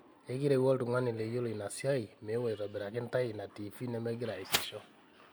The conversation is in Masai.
ekirewu oltungani leyiolo ina siai meeu aitobiraki intae ina tv nemegira aasisho